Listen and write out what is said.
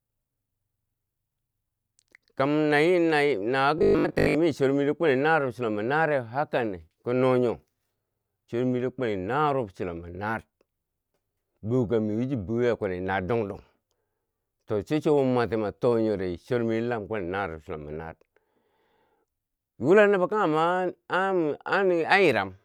Nawo kichan matoki mi chormiro kwini narob, chilombo nareu, hakane ki no nyo chor miro kwini narob chilombo naar, boka miko chibo yereu kwini naar dong dong to chochuwo ma mwati mato nyori chor miru lam kwim narob chilombo naar yulan nobo kaghem ma an- an ai yiram